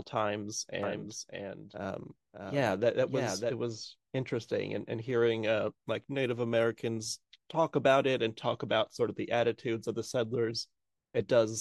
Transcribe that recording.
times, and um, yeah, that that was it was interesting, and and hearing uh, like Native Americans talk about it and talk about sort of the attitudes of the settlers, it does